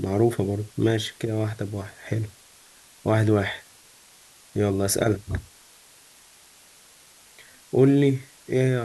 معروفة برضه ماشي كده واحدة بواحد حلو واحد واحد يلا اسألك قول لي ايه هي